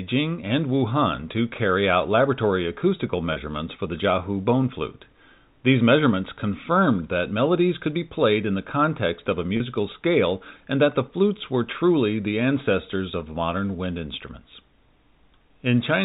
Beijing and Wuhan to carry out laboratory acoustical measurements for the Jiahu bone flute. These measurements confirmed that melodies could be played in the context of a musical scale and that the flutes were truly the ancestors of modern wind instruments. In Chinese